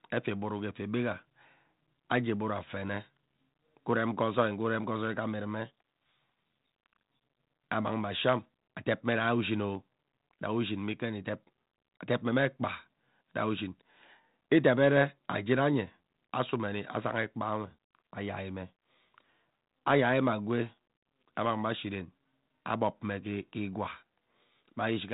efaa igwuru ge efiaghe ajee igwuru afene ghee urem gho ozoi eghee urem ghee ozoi eghee urem ghee ozoi ighama irumee amanghi me ashiam adep me rai ushin oh rai ushin mme ike nne edep, adep mme, mme ekpaa rai ushin edebere aghee ranye asumeni azaha ekpanwe ayime, ayime ayaiine agwee mmangme ashin ren agbobme ghee igwaa amang ishig